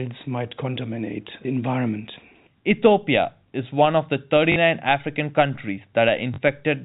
males might contaminate the environment. Ethiopia is one of the 39 African countries that are infected